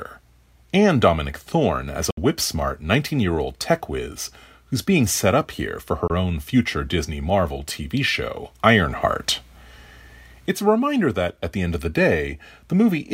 and Dominique Thorne as whip smart 19 year old tech whiz who's being set up here for her own future Disney Marvel TV show, Ironheart. It's a reminder that, at the end of the day, the movie